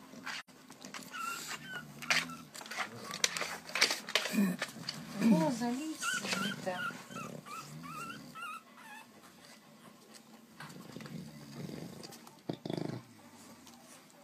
Роза, ну, листья, это...